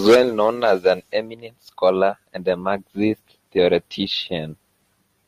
well known as an eminent scholar and a Marxist theoretician.